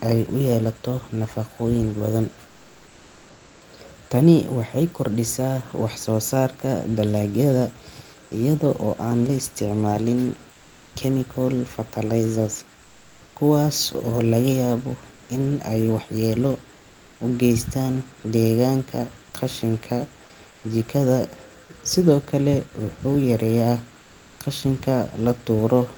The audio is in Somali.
ay u yeelato nafaqooyin badan. Tani waxay kordhisaa waxsoosaarka dalagyada iyada oo aan la isticmaalin chemical fertilizers kuwaas oo laga yaabo in ay waxyeello u geystaan deegaanka. Qashinka jikada sidoo kale wuxuu yareeyaa qashinka la tuuro,